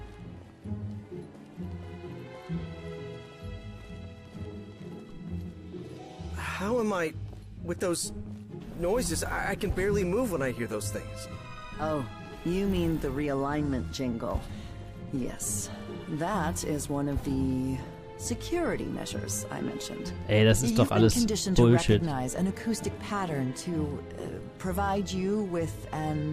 How am I with those noises? I, I can barely move when I hear those things. Oh, you mean the realignment jingle. Yes. That is one of the security measures I mentioned. Ey, das ist doch alles conditioned Bullshit. to recognize an acoustic pattern to uh, provide you with an